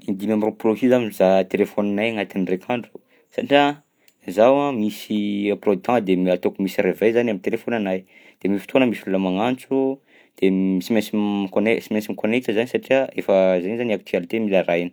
indimy amby roapolo akeo za mizaha telefaoninahy agnatin'ny indraika andro satria zaho a misy emploi du temps de mi- ataoko misy réveil zany am'telefaoninanahy. De misy fotoana misy olona magnantso de sy mainsy mikône- sy mainsy mikônekta za satria efa zaigny zany ny actualités mila arahina,